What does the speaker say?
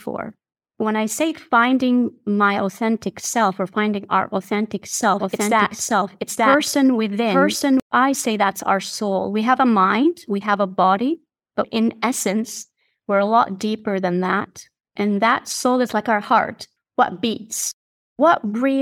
for. When I say finding my authentic self or finding our authentic self, it's that person within. I say that's our soul. We have a mind, we have a body, but in essence, we're a lot deeper than that. And that soul is like our heart, what beats, what really